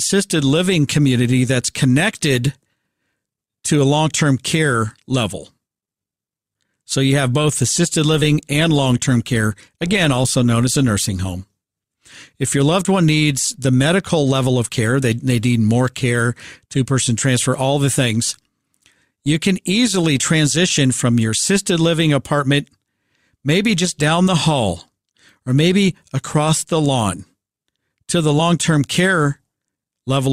assisted living community that's connected to a long term care level. So you have both assisted living and long term care, again, also known as a nursing home. If your loved one needs the medical level of care, they, they need more care, two person transfer, all the things, you can easily transition from your assisted living apartment, maybe just down the hall or maybe across the lawn to the long term care level